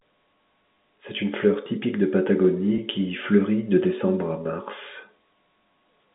C'est une fleur typique de Patagonie qui y fleurit de décembre à mars.